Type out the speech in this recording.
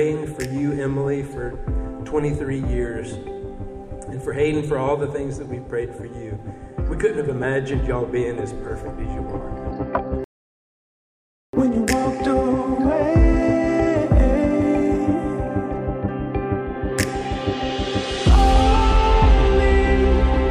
praying for you, Emily, for 23 years, and for Hayden, for all the things that we've prayed for you. We couldn't have imagined y'all being as perfect as you are.